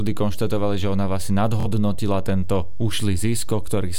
súdy konštatovali, že ona vlastne nadhodnotila tento ušlý zisk, o ktorý